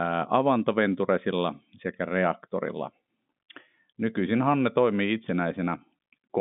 Avantoventuresilla sekä Reaktorilla – Nykyisin Hanne toimii itsenäisenä